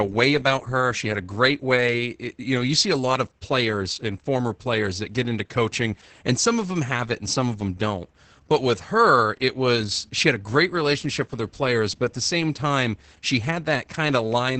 a way about her. She had a great way. It, you know, you see a lot of players and former players that get into coaching, and some of them have it and some of them don't. But with her, it was she had a great relationship with her players, but at the same time, she had that kind of line